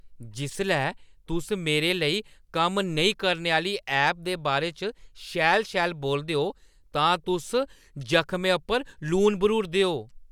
जिसलै तुस मेरे लेई कम्म नेईं करने आह्‌ली ऐप दे बारे च शैल-शैल बोलदे ओ तां तुस जखमै उप्पर लून बर्‌हूरदे ओ।